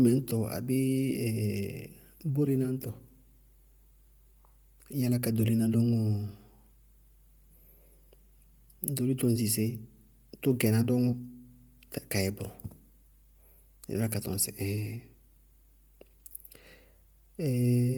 ñtɔ abéé bóre ñtɔ, ɩí yála ka ɖoliná dɔŋɔɔ? Ɖolito ŋsɩ sé? Tʋ gɩná dɔŋɔ kayɛ bʋrʋ, dɩí yála ka tɔŋ sɩ ŋ!